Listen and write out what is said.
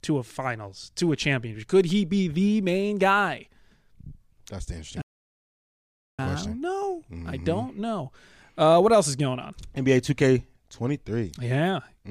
to a finals, to a championship? Could he be the main guy? That's the interesting I question. No, mm-hmm. I don't know. Uh, what else is going on? NBA 2K 23. Yeah.